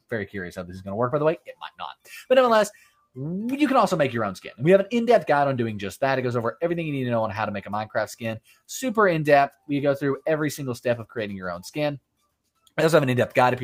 very curious how this is going to work, by the way. It might not. But nonetheless, you can also make your own skin. And we have an in-depth guide on doing just that. It goes over everything you need to know on how to make a Minecraft skin. Super in-depth. We go through every single step of creating your own skin. I also have an in-depth guide up here